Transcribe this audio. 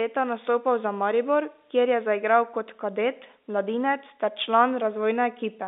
leta nastopal za Maribor, kjer je zaigral kot kadet, mladinec ter član razvojne ekipe.